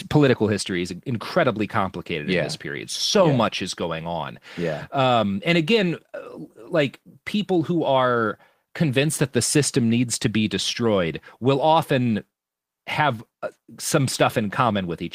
political history is incredibly complicated yeah. in this period. So yeah. much is going on. Yeah. Um, and again, uh, like people who are convinced that the system needs to be destroyed will often have uh, some stuff in common with each